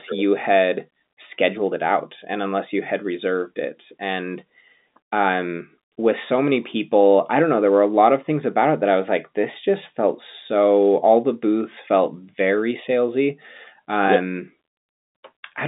you had scheduled it out and unless you had reserved it. And um, with so many people, I don't know, there were a lot of things about it that I was like, this just felt so, all the booths felt very salesy. Um, yep I